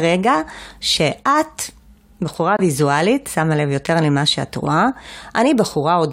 לרגע שאת בחורה ויזואלית, שמה לב יותר למה שאת רואה, אני בחורה